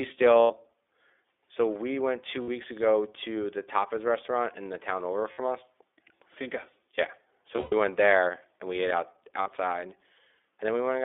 still so we went two weeks ago to the Tapas restaurant in the town over from us. Finca. Yeah. So we went there and we ate out outside, and then we went and